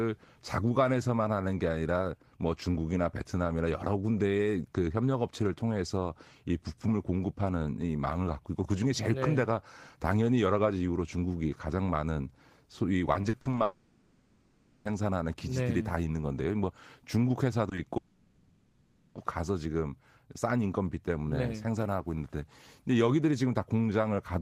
자국 안에서만 하는 게 아니라 뭐 중국이나 베트남이나 여러 군데의 그 협력 업체를 통해서 이 부품을 공급하는 이 망을 갖고 있고 그 중에 제일 네. 큰 데가 당연히 여러 가지 이유로 중국이 가장 많은 소위 완제품만이 생산하는 기지들이 네. 다 있는 건데요. 뭐 중국 회사도 있고 가서 지금 싼 인건비 때문에 네. 생산하고 있는데 근데 여기들이 지금 다 공장을 가동